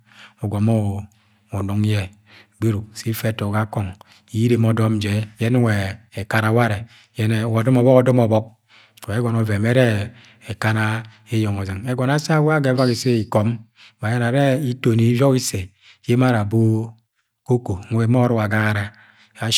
ugọmọ unong yẹ ẹ beruk sẹ ifẹ ẹtọ ga kọng irremẹ ọdọm jẹ yẹ ẹnọng ẹkana warẹ yẹnẹ wa ọbọk ọdọm ọbọk wa ẹgọnọ ọvẹn yẹ ẹrẹ ekana eyen g. Ọzẹng Assẹ awa aga evak ise yẹ ikom, ma ayẹnẹ arẹ itoni iviọk isẹ yẹ eno ara abo koko nwe wa ẹmen ọrọk agagana